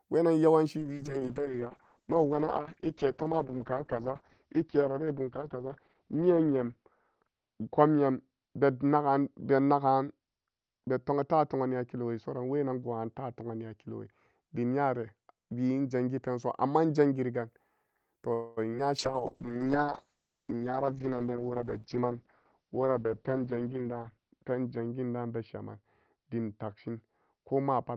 wenan yewanci wii zangi peniga ma wuga nana a'eke toma bumkaan kaza ekerare bum ka'an kaza nyen nyam kom nyam be magaan beto'angya to'angani hakkilowe soran wenan goonan ta tongani hakkilewe dim nyare wii enjangipenso amma enjangiri gan to nya shawa nyara uinan been worabe jiman worabe penjangin da'an penjangin daan esheman dim takshin komapat